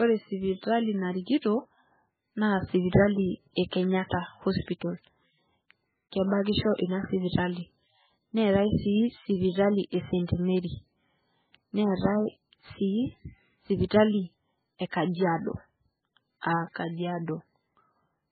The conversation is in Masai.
Ore sipitali narikito naa sipitali ee Kenyatta Hospital. Kebakisho ina sipatali. Neetai sii sipitali ee St. Mary neetae si sipitali ee Kajiado aa Kajiado.